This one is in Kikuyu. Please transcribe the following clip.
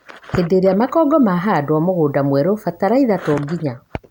Hĩndi ĩrĩa makongo mahandwo mũgũnda mwerũ, bataraitha tonginya,